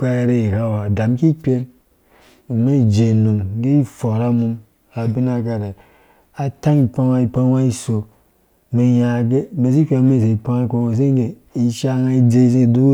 arherhe igham ha da umum ki kperu ama ije num-ngge ifɔrha umum ra abina kɛlɛ atang ikpawa ikpawa iso umɛn iuyang gɛ umɛn si ihwengmen use ikpawai ikoru gusengge ishaange idze izi idiku